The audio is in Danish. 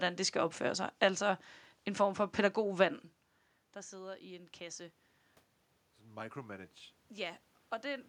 hvordan det skal opføre sig. Altså en form for pædagogvand, der sidder i en kasse. Micromanage. Ja, og det,